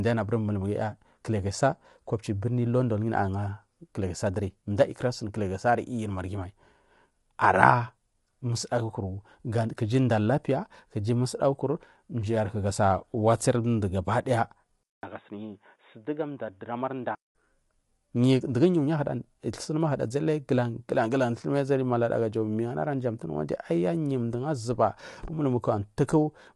mulmuguya kilakisa kopihi birnin london du naya anga kilakisa duri mdu aiyi kura sun kilakisa ayiri yiyimarghi. Mai ara musudagukur ara dar lapida musudagu kur mji yarku gasa watsardu ndu mdu gabadaya mgasudugu amda durama dan dugu yu suhim ahura zil laiyu mai ama ga zil laiyu malada ga jauda miyi yana aya yu mduku azuba ataku